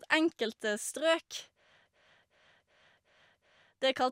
enkelte strøk det kalte